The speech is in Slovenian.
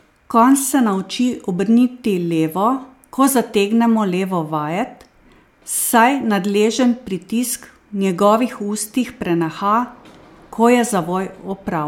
Konj se nauči obrniti levo, ko zategnemo levo vajet, saj nadležen pritisk v njegovih ustih preneha, ko je zavoj opravljen.